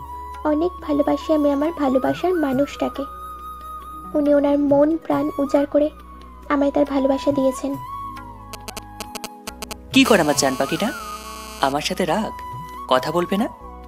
অনেক ভালোবাসি আমি আমার ভালোবাসার মানুষটাকে উনি ওনার মন প্রাণ উজাড় করে আমায় তার ভালোবাসা দিয়েছেন কি করে আমার চান পাখিটা আমার সাথে রাগ কথা বলবে না